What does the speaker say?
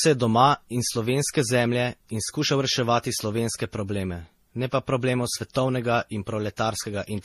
se je doma in slovenske zemlje in skušal reševati slovenske probleme, ne pa problemov svetovnega in proletarskega